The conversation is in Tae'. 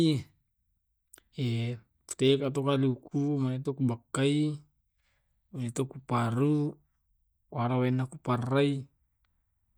gari. te po kaluku maitu ku bakkai e to ku paru, wala waena ku parrai